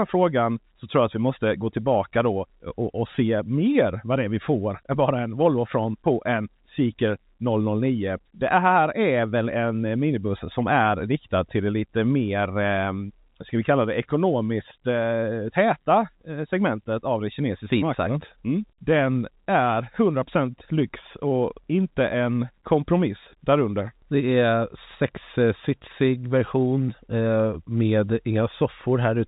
den frågan så tror jag att vi måste gå tillbaka då och, och se ge mer vad det är vi får än bara en Volvo-front på en Seeker 009. Det här är väl en minibuss som är riktad till det lite mer eh, ska vi kalla det ekonomiskt eh, täta eh, segmentet av det kinesiska marknaden. Mm. Den är 100% lyx och inte en kompromiss därunder. Det är sexsitsig version eh, med inga soffor här utan